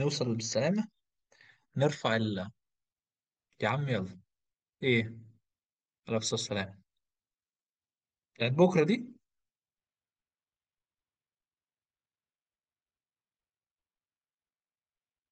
نوصل بالسلامة نرفع ال يا عم يلا ايه على الصلاة والسلام يعني بكرة دي